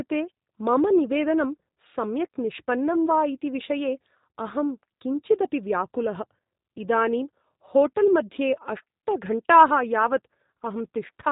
कृते मम निवेदनं सम्यक् निष्पन्नम् वा इति विषये अहं किञ्चिदपि व्याकुलः, इदानीं होटेल्मध्ये अष्ट घण्टाः यावत् अहं तिष्ठामि।